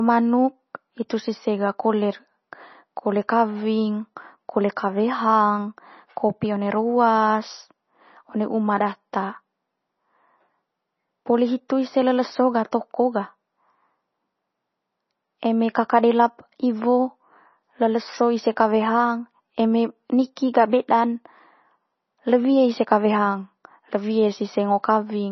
manuk hitu's ise ga kole'r, kole kawing, kole kawe hang, kopi one roas, one uma data. Poli hitu ise le leso ga toko gah, eme kaka delap iwo le leso ise kawe hang, eme niki ga beda'n le wie ise kawe hang, le wie sise ngo kawing.